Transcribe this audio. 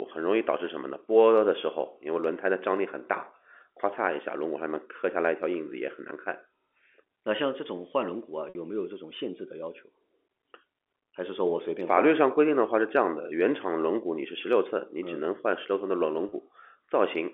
很容易导致什么呢？剥的时候，因为轮胎的张力很大，咔嚓一下，轮毂上面刻下来一条印子也很难看。那像这种换轮毂啊，有没有这种限制的要求？还是说我随便？法律上规定的话是这样的：原厂轮毂你是十六寸，你只能换十六寸的轮轮毂，造型